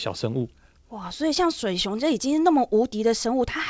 小生物哇！所以像水熊这已经那么无敌的生物，它还